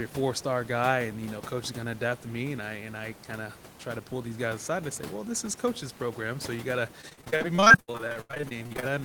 or four star guy, and you know, coach is gonna adapt to me, and I and I kind of try to pull these guys aside and say, well, this is coach's program, so you gotta you gotta be mindful of that, right? And, and you gotta